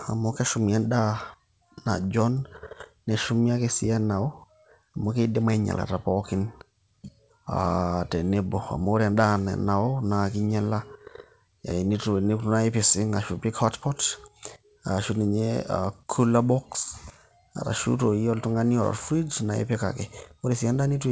amu keshumi endaa najon neshumi ake sii enao amu keidim ainyalata pookin tenebo, amu kore endaa naa keinyala neitu naa ipising', ashu ipik hotpot, ashu ninye coolerbox arashu dei oltung'ani oata olfrij naa ipik ake. Kore sii endaa neitu